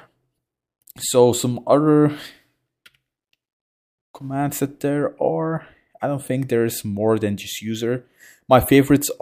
so some other commands that there are i don't think there is more than just user my favorites